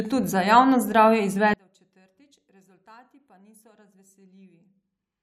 inštitut za javno zdravje izvedel četrtič, rezultati pa niso razveseljivi.